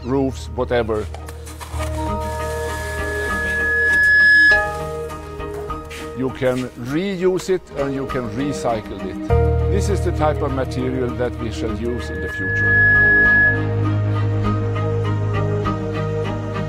roofs, whatever. You can reuse it and you can recycle it. This is the type of material that we shall use in the future.